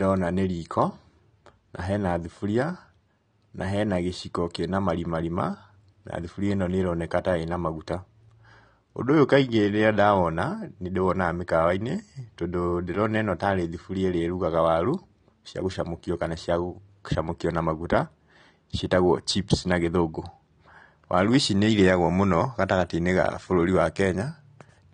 ndĩrona nĩ riko, na hena thuburia, na hena gĩciko kĩna marimarima, na thuburia ĩno nĩ ĩroneka ta ĩna maguta. Ũndũ ũyũ kaingĩ rĩrĩa ndawona, nĩ ndĩwonaga mĩhawa-inĩ, tondũ ndĩrona ĩno tarĩ thuburia ĩrĩa ĩrugaga waru cia gucamũkio kana cia gũcamũkio na maguta, ciĩtagwo chips na gĩthũngũ. Waru ici nĩ irĩagwo mũno gatagatĩ-inĩ ga bũrũri wa Kenya,